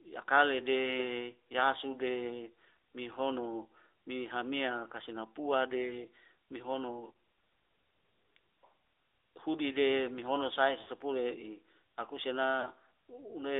yakale de yasuda e mihono mi hamea kase na pua de mihono hudi te mihono sai si sepulu e i akusena u unre